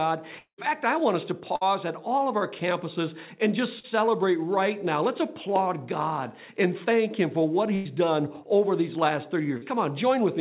God? fact, I want us to pause at all of our campuses and just celebrate right now. Let's applaud God and thank Him for what He's done over these last 30 years. Come on, join with